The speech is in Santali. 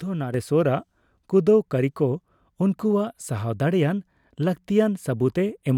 ᱚᱨᱫᱷᱚᱱᱟᱨᱤᱥᱥᱚᱨ ᱟᱜ ᱠᱩᱸᱫᱟᱹᱣ ᱠᱟᱹᱨᱤᱠᱚ ᱩᱱᱠᱩᱣᱟᱜ ᱥᱟᱦᱟᱣ ᱫᱟᱲᱮᱭᱟᱱ ᱞᱟᱠᱛᱤᱭᱟᱱ ᱥᱟᱵᱩᱫᱽ ᱮ